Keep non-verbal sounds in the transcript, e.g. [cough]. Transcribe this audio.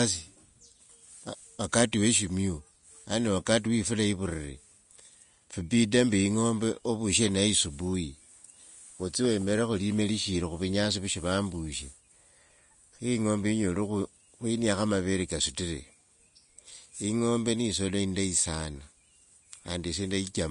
wakati we shimiyu ani wakati we ifula ivirre fupida mbi ing'ombe ovushe nayo isubui, otsie ohemerekho lime lishiri khu vunyasi vushivambushe, khe ingombe inyolekho khuiniakho mavere kasitre. Ing'ombe ne isolo indayi sana, [noise] khandi isye ndaichama.